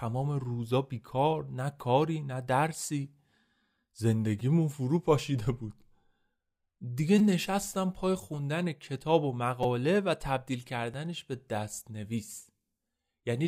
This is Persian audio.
تمام روزا بیکار نه کاری نه درسی زندگیمون فرو پاشیده بود دیگه نشستم پای خوندن کتاب و مقاله و تبدیل کردنش به دست نویس یعنی